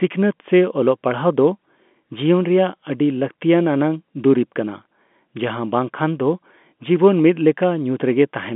ᱥᱤᱠᱱᱟᱹᱛ ᱥᱮ ᱚᱞᱚᱜ ᱯᱟᱲᱦᱟᱣ ᱫᱚ ᱡᱤᱭᱚᱱ ᱨᱮᱱᱟᱜ ᱟᱹᱰᱤ ᱞᱟᱹᱠᱛᱤ ᱟᱱᱟᱜ ᱫᱩᱨᱤᱵᱽ ᱠᱟᱱᱟ ᱡᱟᱦᱟᱸ ᱵᱟᱝ ᱠᱷᱟᱱ ᱫᱚ ᱡᱤᱵᱚᱱ ᱢᱤᱫ ᱞᱮᱠᱟ ᱧᱩᱛ ᱨᱮᱜᱮ ᱛᱟᱦᱮᱸᱱᱟ